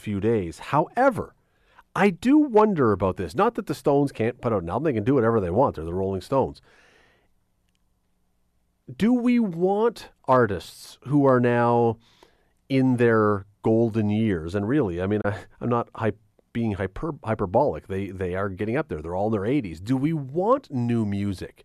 few days. However, I do wonder about this. Not that the Stones can't put out an album, they can do whatever they want. They're the Rolling Stones. Do we want artists who are now in their golden years? And really, I mean, I, am not hy- being hyper- hyperbolic. They, they are getting up there, they're all in their 80s. Do we want new music?